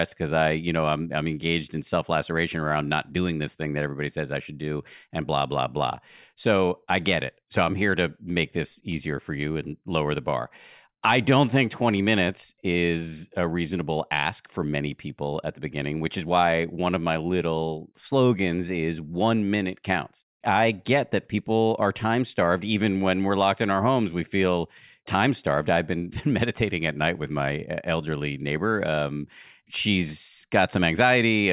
because I, you know, I'm, I'm engaged in self laceration around not doing this thing that everybody says I should do and blah, blah, blah. So I get it. So I'm here to make this easier for you and lower the bar. I don't think 20 minutes is a reasonable ask for many people at the beginning, which is why one of my little slogans is one minute counts. I get that people are time starved. Even when we're locked in our homes, we feel time starved. I've been meditating at night with my uh, elderly neighbor. Um, she's got some anxiety,